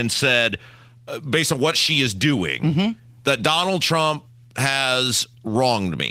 and said, uh, based on what she is doing, mm-hmm. that Donald Trump has wronged me.